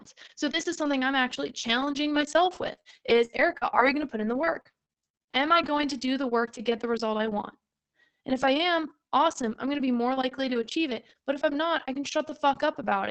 So this is something I'm actually challenging myself with is Erika, are you going to put in the work? Am I going to do the work to get the result I want? And if I am, awesome, I'm going to be more likely to achieve it. But if I'm not, I can shut the fuck up about